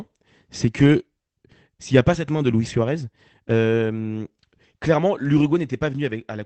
c'est que s'il n'y a pas cette main de Luis Suarez, clairement, l'Uruguay n'était pas venu à la